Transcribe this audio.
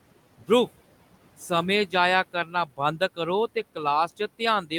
ध्रुव, समें जाया करना बंद करो ते क्लास च ध्यान